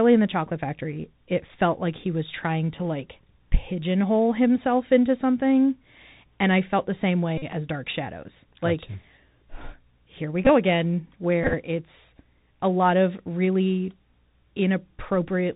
and the Chocolate Factory, it felt like he was trying to like pigeonhole himself into something. And I felt the same way as Dark Shadows. Like, gotcha. here we go again, where it's a lot of really inappropriately